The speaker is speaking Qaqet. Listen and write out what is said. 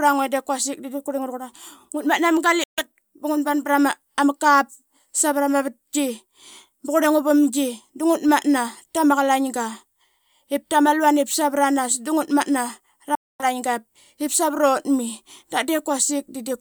prangua i de quasik de diip qurlingua raqurla. Ngut matna ma galipmat ba ngun ban prama kap savrama avatki ba qurlingua vamgi da ngut manta rama qalainga ip tama luvan savranas da ngut matna rama qalainga ip savrut mai da diip quasik de de